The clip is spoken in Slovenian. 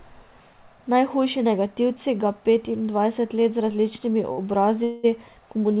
Najhujši negativci ga petindvajset let z različnimi obrazi